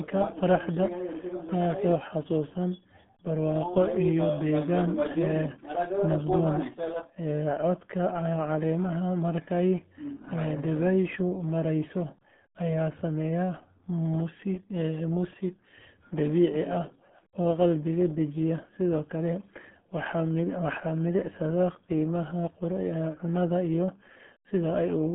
qoraxda, taasoo xusuusinaysa barwaaqo iyo degaan nabdoon. Codka caleemaha markay dabayshu marayso ayaa sameeya muusig dabiici ah oo qalbiga dejinaya. Sidoo kale, waxaan milicsadaa qiimaha cunnada iyo sida ay uga